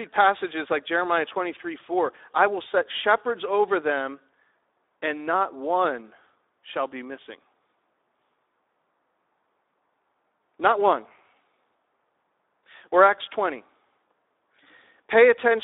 passages like Jeremiah 23 4. I will set shepherds over them, and not one shall be missing. Not one. Or Acts 20. Pay attention,